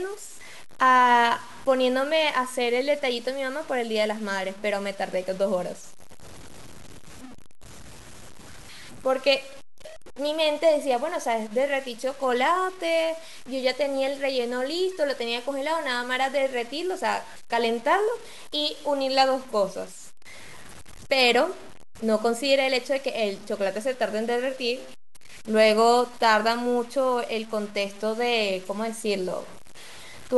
menos a, poniéndome a hacer el detallito de mi mamá por el Día de las Madres, pero me tardé que dos horas. Porque mi mente decía, bueno, o sea, es derretí chocolate, yo ya tenía el relleno listo, lo tenía congelado, nada más era derretirlo, o sea, calentarlo y unir las dos cosas. pero no considera el hecho de que el chocolate se tarda en derretir, luego tarda mucho el contexto de, ¿cómo decirlo? Tú